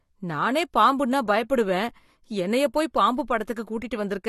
நானே பாம்புன்னா பயப்படுவேன், என்னய போய் பாம்பு படத்துக்கு கூட்டிட்டு வந்துருக்க.